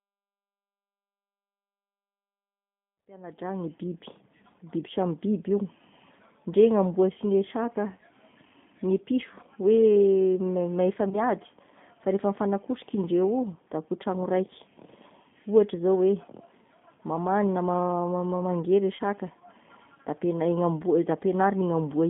Ny raha itako aloha zagny a, da afaka mifampianadra ny biby, biby samy biby io, ndre gny amboa sy gny saka, gne piso hoe rehefa miady fa rehefa mifanakosiky indreo io da koa tragno raiky ohatry zao hoe mamagny na ma man- mangery i saka de ampinany- ampiagnariny igny amboa